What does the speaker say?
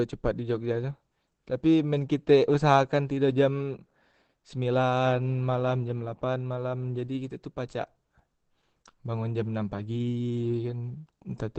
cepat di jogja tu, tapi men kitek usahakan tido jam sembilan malam, jam lapan malam, jadi kitek tu pacak bangon jam enam pagi e kan, ntah